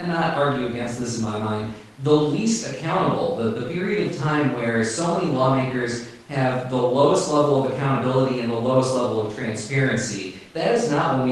cannot argue against this in my mind the least accountable the the period of time where so many lawmakers have the lowest level of accountability and the lowest level of transparency that is not when we